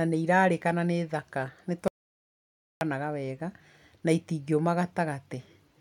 nĩ irarĩka na nĩ thaka, nĩ tondũ wakanaga wega na itingĩũma gatagatĩ,